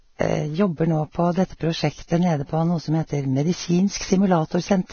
jobber nå på dette prosjektet nede på noe som heter Medisinsk SimulatorSenter.